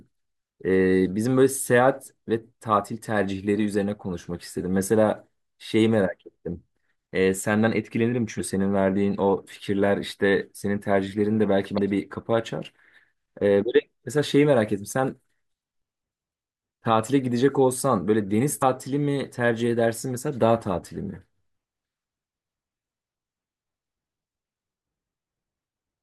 Ee, bizim böyle seyahat ve tatil tercihleri üzerine konuşmak istedim. Mesela şeyi merak ettim. Ee, senden etkilenirim çünkü senin verdiğin o fikirler işte senin tercihlerin de belki bende bir kapı açar. Ee, böyle mesela şeyi merak ettim. Sen tatile gidecek olsan böyle deniz tatili mi tercih edersin mesela dağ tatili mi?